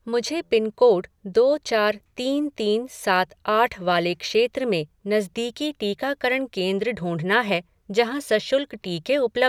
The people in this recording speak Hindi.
मुझे पिनकोड दो चार तीन तीन सात आठ वाले क्षेत्र में नज़दीकी टीकाकरण केंद्र ढूँढना है जहाँ सशुल्क टीके उपलब्ध